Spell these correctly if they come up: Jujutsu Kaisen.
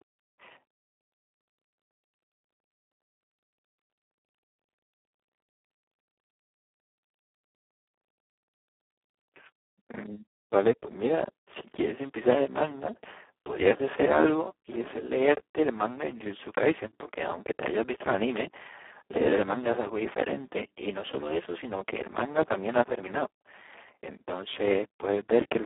Mm, Vale, pues mira, si quieres empezar el manga, podrías hacer algo y es leerte el manga en Jujutsu Kaisen, porque aunque te hayas visto el anime, leer el manga es algo diferente y no solo eso, sino que el manga también ha terminado. Entonces puedes ver qué es